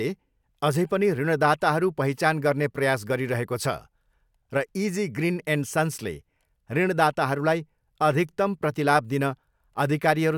अझै पनि ऋणदाताहरू पहिचान गर्ने प्रयास गरिरहेको छ र इजी ग्रिन एन्ड सन्सले 'ऋणदाताहरूलाई अधिकतम प्रतिलाभ दिन' अधिकारीहरूसँग